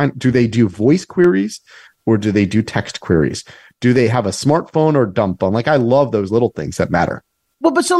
kind do they do voice queries or do they do text queries? Do they have a smartphone or dumb phone? Like I love those little things that matter. Well, but so